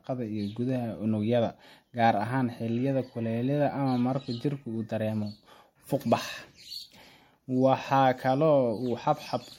shaqada gudaha ee unugyada, gaar ahaan xilliyada kulaylaha ama marka jirku uu dareemayo fuuqbax. Waxaa kaloo uu xabxabku